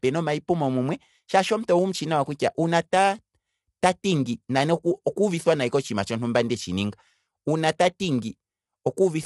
kapena omayi pumo mumwe, shaashi omuntu owu mutshi nawa kutya uuna ta- tati ngi, oku- okuuvithwa nayi kotshiima tshontumba ndetshi ninga, uuna tati ngi, okuuvithwa